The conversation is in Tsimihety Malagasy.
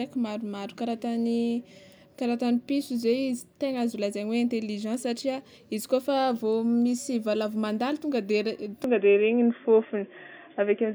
ndraiky maromaro kara ataony kara ataon'ny piso zany izy tegna azo lazaina hoe intelligent satria izy koa fa vao misy valavo mandalo, tonga de tonga de regniny ny fôfony